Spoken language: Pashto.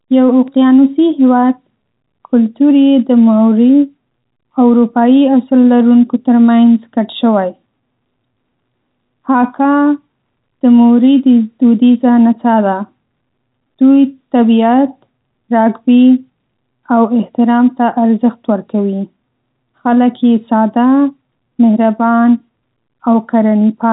یو اقیانوسي هېواد، کلتور یې د موری (Māori) او اروپایي اصل لرونکو ترمنځ ګډ شوی. "هاکا" د موری دودیزه نڅا ده. دوی طبیعت، راګبي، او احترام ته ارزښت ورکوي. خلک یې ساده، مهربان او کرهني‌پال